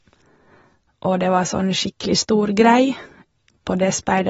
Og det var sånn skikkelig stor greie på det